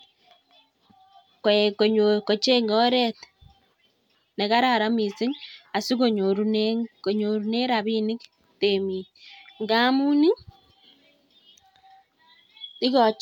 kocheng'e oret nekararan miising asikonyorunen rabinik temik ngamun, igochin